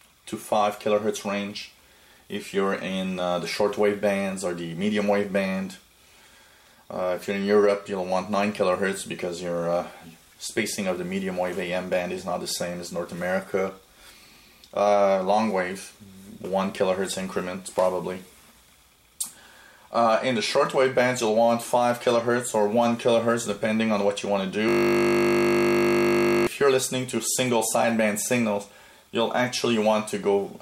to 5 kilohertz range if you're in uh, the short wave bands or the medium wave band uh, if you're in Europe, you'll want 9 kilohertz because your uh, spacing of the medium wave AM band is not the same as North America. Uh, long wave, 1 kilohertz increments probably. Uh, in the short wave bands, you'll want 5 kilohertz or 1 kilohertz depending on what you want to do. if you're listening to single sideband signals, you'll actually want to go